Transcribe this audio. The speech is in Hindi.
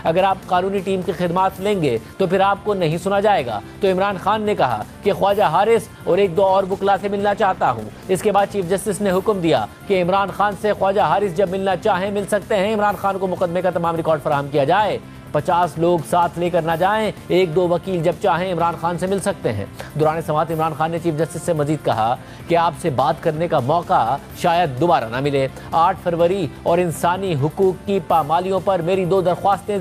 अगर आप कानूनी टीम की खिदमत लेंगे तो फिर आपको नहीं सुना जाएगा तो इमरान खान ने कहा कि ख्वाजा हारिस और एक दो और वकला से मिलना चाहता हूँ इसके बाद चीफ जस्टिस ने हुक्म दिया कि इमरान खान से ख्वाजा हारिस जब मिलना चाहें मिल सकते हैं इमरान खान को मुकदमे का तमाम रिकॉर्ड फराम किया जाए पचास लोग साथ लेकर ना जाएं एक दो वकील जब चाहें इमरान खान से मिल सकते हैं दौरान समात इमरान खान ने चीफ जस्टिस से मजीद कहा कि आपसे बात करने का मौका शायद दोबारा ना मिले आठ फरवरी और इंसानी हकूक की पामालियों पर मेरी दो दरख्वास्तें